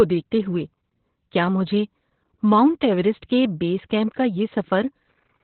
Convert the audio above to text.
دیکھتے ہوئے، کیا مجھے ماؤنٹ ایورسٹ کے بیس کیمپ کا یہ سفر